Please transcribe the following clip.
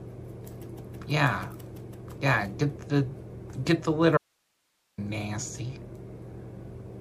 Yeah. Yeah, get the get the litter nasty.